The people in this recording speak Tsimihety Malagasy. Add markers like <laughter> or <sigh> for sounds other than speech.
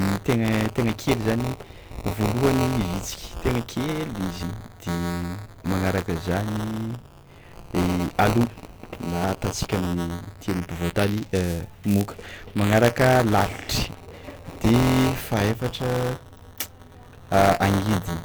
tegna tegna kely zany, voalohany vitsiky tegna kely izy igny de magnaraka zany i alo na atantsika amin'ny teny ampovoan-tany <hesitation> moka, magnaraka lalitry de fahaefatra <noise> a angidigny,